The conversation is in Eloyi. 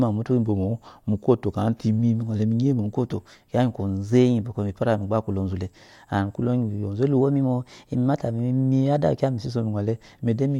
edumamutu iɔmo-o mu kwoto kyamate imi mi øɨle minyeyimo mukwoto kiya ngi kwoze ngi bɔkɔ lifara mi gba aku lozu le anfd kule ngu loze luwomi mo, imi mata imi adawukiya misisole øɔle imide. mi